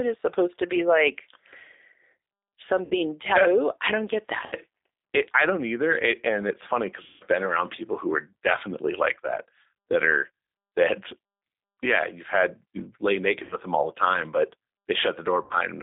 is supposed to be like something eh, taboo. I don't get that. It, it, I don't either. and it's funny because been around people who are definitely like that, that are, that, yeah, you've had, you lay naked with them all the time, but they shut the door behind them